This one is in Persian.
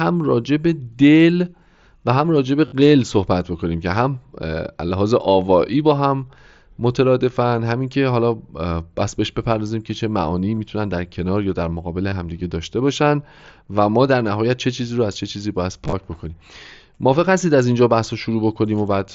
هم راجع به دل و هم راجع به قل صحبت بکنیم که هم لحاظ آوایی با هم مترادفن همین که حالا بس بهش بپردازیم که چه معانی میتونن در کنار یا در مقابل همدیگه داشته باشن و ما در نهایت چه چیزی رو از چه چیزی باید پاک بکنیم موافق هستید از اینجا بحث رو شروع بکنیم و بعد